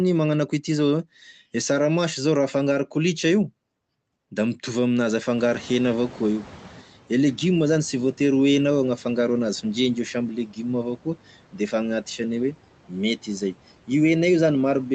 magnano akoity zao e saramaso zany raha afangaro kolitra io da mitovy aminazy afangaro hena avao koa io e legioma zany sy voatery ho hena avao gn' afangaro anazy fa ndre indreo samby legioma avao koa defa agnatisany hoe mety izay io hena io zany marobe